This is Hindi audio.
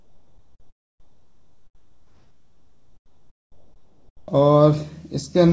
और इसके